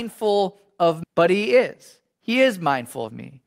mindful of But he is. He is mindful of me.